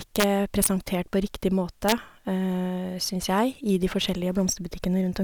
ikke presentert på riktig måte, syns jeg, i de forskjellige blomsterbutikkene rundt